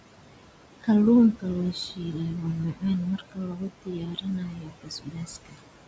Kalluunka la shiilay waa macaan marka lagu diyaariyo basbaaska.